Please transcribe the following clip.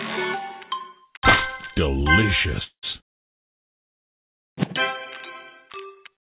Delicious.